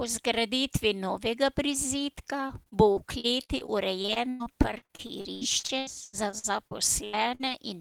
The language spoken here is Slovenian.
zgraditvi novega prizidka bo v kleti urejeno parkirišče za zaposlene in